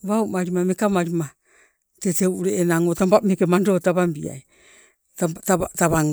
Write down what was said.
waumalima meka malima tee teu ule enang taba meeke mando tawambiai